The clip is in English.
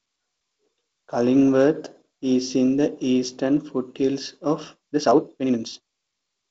Cullingworth is in the eastern foothills of the South Pennines.